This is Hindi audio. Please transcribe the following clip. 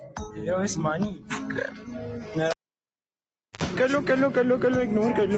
हेलो इस्मानी नाराज कर लो कर लो कर लो कर लो इग्नोर कर